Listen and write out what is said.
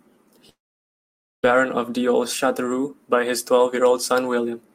He baron of Deols-Chateroux by his twelve-year-old son William.